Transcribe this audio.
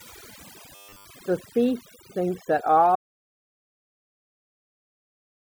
The thief thinks that all